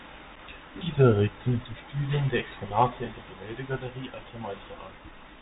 Dieser regte ihn zum Studium der Exponate in der Gemäldegalerie Alte Meister an.